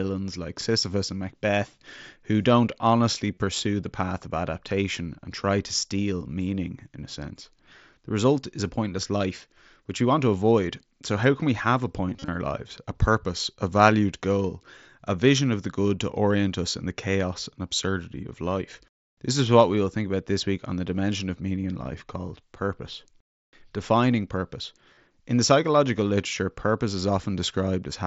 villains like Sisyphus and Macbeth who don't honestly pursue the path of adaptation and try to steal meaning, in a sense. The result is a pointless life, which we want to avoid. So, how can we have a point in our lives, a purpose, a valued goal, a vision of the good to orient us in the chaos and absurdity of life? This is what we will think about this week on the dimension of meaning in life called purpose defining purpose. In the psychological literature, purpose is often described as